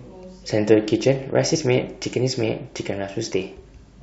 central kitchen rice is made chicken is made Chicken Rice will stay